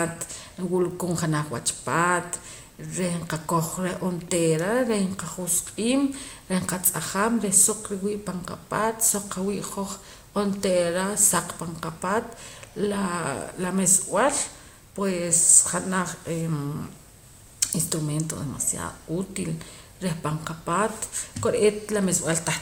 wulakoon janaj wach paat reh nqakoj reh onteera reh nqajosq'iim reh qatz'ajam reh soq riwii' pan qapaat soq qawii' hoj onteera saq pan qapaat laa la meesb'al pues janaj eem instrumento demaciado útil reh pan qapaat ko'eet la meesb'al tah